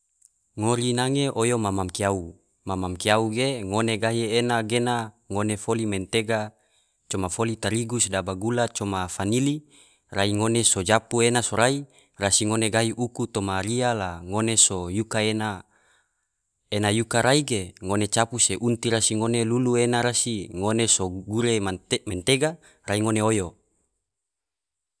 Ngori nange oyo mam-mam kiyau, mam-mam kiyau ge ngone gahi ena gena ngone foli mentega coma foli tarigu sedaba gula coma fanili, rai ngone sojapu ena sorai rasi ngone gahi uku toma ria la ngone so yuka ena, ena yuka rai ge ngona capu se unti rasi ngone lulu ena rasi ngone so gure mentega rai ngone oyo.